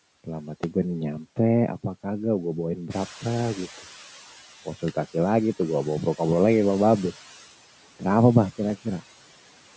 dalam hati gue nih nyampe apa kagak, gue bawain berapa gitu konsultasi lagi tuh, gue bawa sepuluh sampe dua puluh lagi ya babe babe, berapa bah kira-kira,